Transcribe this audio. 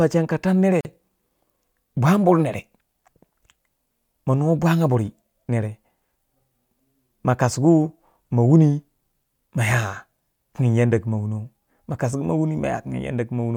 bachangi ka tar nere bwani bur nere mo nuwe bwangu buri nere ma kasugu ma wuni ma ya pun yanda ku mo wunong mo kasugu mo wuni ma ya kingi yanda ku mo